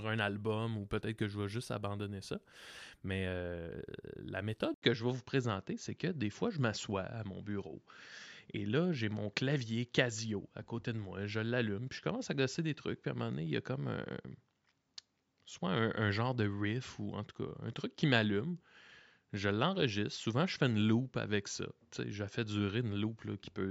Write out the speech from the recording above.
un album ou peut-être que je vais juste abandonner ça. Mais euh, la méthode que je vais vous présenter, c'est que des fois, je m'assois à mon bureau et là, j'ai mon clavier Casio à côté de moi. Je l'allume, puis je commence à gosser des trucs. Puis à un moment donné, il y a comme un. Soit un, genre de riff, ou en tout cas, un truc qui m'allume. Je l'enregistre. Souvent, je fais une loop avec ça. sais, je fais durer une loop qui peut